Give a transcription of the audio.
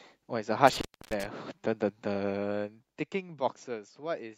oh it's a heart leh taking boxes what is